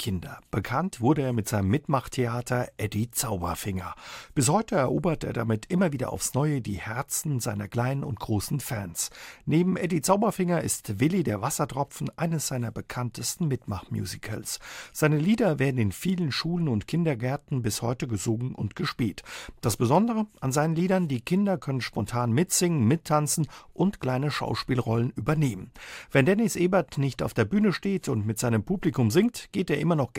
Kinder. Bekannt wurde er mit seinem Mitmachtheater Eddie Zauberfinger. Bis heute erobert er damit immer wieder aufs Neue die Herzen seiner kleinen und großen Fans. Neben Eddie Zauberfinger ist Willi der Wassertropfen eines seiner bekanntesten Mitmachmusicals. Seine Lieder werden in vielen Schulen und Kindergärten bis heute gesungen und gespielt. Das Besondere an seinen Liedern, die Kinder können spontan mitsingen, mittanzen und kleine Schauspielrollen übernehmen. Wenn Dennis Dennis Ebert nicht auf der Bühne steht und mit seinem Publikum singt, geht er immer noch